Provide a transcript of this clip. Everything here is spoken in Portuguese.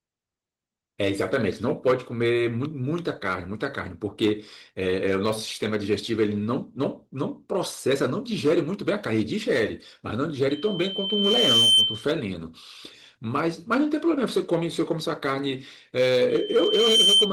é, exatamente. Não pode comer mu- muita carne, muita carne, porque é, é, o nosso sistema digestivo ele não, não, não processa, não digere muito bem a carne. Ele digere, mas não digere tão bem quanto um leão, quanto um felino. Mas, mas não tem problema, você come, você come sua carne. é, eu, eu, eu recomendaria